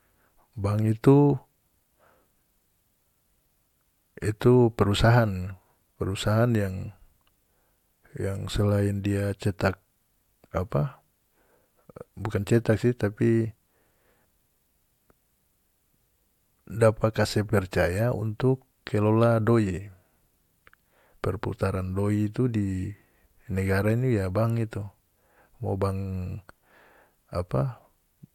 Bank itu itu perusahan perusahan yang yang selain dia cetak apa bukan cetak si tapi dapa kase percaya untuk kelola doi perputaran doi itu di negara ini ya bank itu mo bank apa